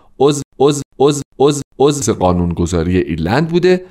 عضو قانونگذاری ایرلند بوده